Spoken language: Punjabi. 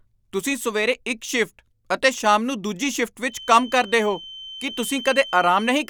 ਤੁਸੀਂ ਸਵੇਰੇ ਇੱਕ ਸ਼ਿਫਟ ਅਤੇ ਸ਼ਾਮ ਨੂੰ ਦੂਜੀ ਸ਼ਿਫਟ ਵਿੱਚ ਕੰਮ ਕਰਦੇ ਹੋ! ਕੀ ਤੁਸੀਂ ਕਦੇ ਆਰਾਮ ਨਹੀਂ